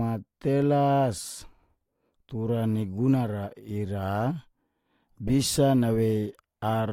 matelas tura ni guna ra ira bisa nabei ar